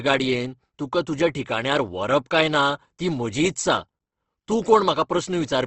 गाडयेन तुका तुज्या ठिकाण्यार व्हरप काय ना ती म्हजी इत्सा. तूं कोण म्हाका प्रस्न विचारपी?